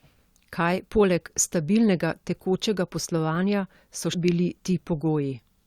Kaj poleg stabilnega tekočega poslovanja so bili ti pogoji?